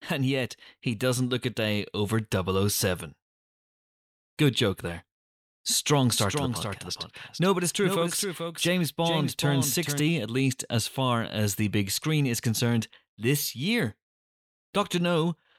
and yet he doesn't look a day over 007. Good joke there. Strong start to the podcast. No, but it's true, folks. James Bond turns 60, at least as far as the big screen is concerned, this year. Dr. No